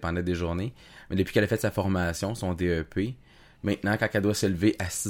dépendait des journées. Mais depuis qu'elle a fait sa formation, son DEP, maintenant, quand elle doit se lever à 6